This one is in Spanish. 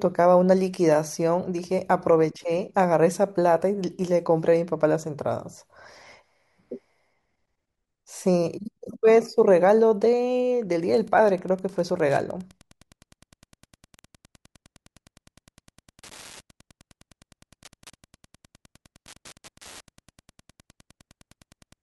tocaba una liquidación, dije, aproveché, agarré esa plata y, y le compré a mi papá las entradas. Sí, fue su regalo de, del Día del Padre, creo que fue su regalo.